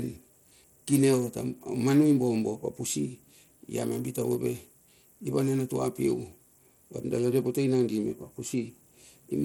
kine ot. O manu i mombo a pusi iamambit avove, ivanan atua piu. Ap dala re potei nandi mep a pusi,